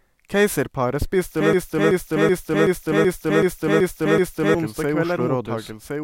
Keiserparet spiste lunsj mottakelse i Oslo rådhus.